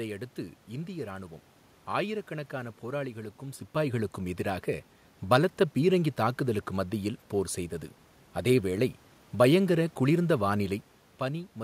இதையடுத்து, இந்திய ராணுவம் ஆயிரக்கணக்கான போராளிகளுக்கும் சிப்பாய்களுக்கும் எதிராக பலத்த பீரங்கித் தாக்குதலுக்கு மத்தியில் போர் செய்தது, அதேவேளை பயங்கரக் குளிர்ந்த வானிலை, பனி